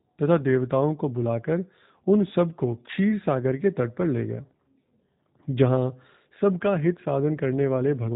तथा देवताओं को बुलाकर उन सबको क्षीर सागर के तट पर ले गया जहाँ सबका हित साधन करने वाले भगवान